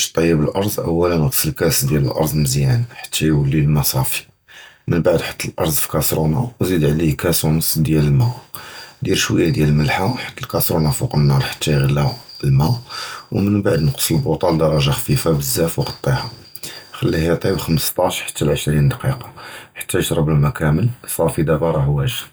תְּטִיב אֶל-אֻרְז, אוּלָא עַגְּסֵּל כַּאס דִיָּאל אֶל-אֻרְז מְזִיּאַנָאן חַתָּא יִוֹּלִי אֶל-מַא סַפִּי. מִנְּבַּעְד חַטּ אֶל-אֻרְז פִי-כַּאסְרוּנָה וְזִיד עָלֵיהּ כַּאס וְנַּצ דִיָּאל אֶל-מַא, דִּיר שׁוּיָּא דִּיָּאל אֶל-מֶלְחָה וְחַטּ אֶל-כַּאסְרוּנָה עַל אֶל-נָּאר חַתָּא יִגְלִי אֶל-מַא. מִנְּבַּעְד נַקֵּס לַבּוּטָה לְדַרַגַת חַרַארָה חֻ'פִיפָה בְּזַבַּא וְעַגִּ'יהּ, חַלֵּהּ יִתְטִיב חֻמְסְטָאש חַתָּא לְעִשְרִין דַּקָּאִיק, חַתָּא יִשְרַב אֶל-מַא כָּאמְל, סַפִּי דַּאבָּא רָהּ וָאגֵ'ד.